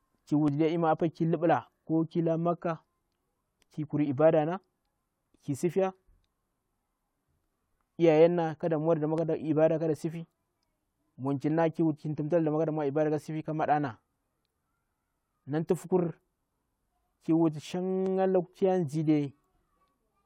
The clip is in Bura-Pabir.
ki wuta de apa lma kilibla ko kila makka, ki kuri lbadana kisifiya, iyyan na dama kada mwari kada ibada kada sifi, mwancinna kiwuti ki timta lada kada mwa kada ibada kala sifi ka maɗana. Na tuhfukur kiwude